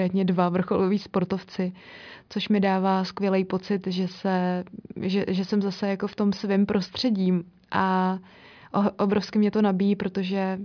dva vrcholoví sportovci, což mi dává skvělý pocit, že, se, že, že jsem zase jako v tom svém prostředím a obrovsky mě to nabíjí, protože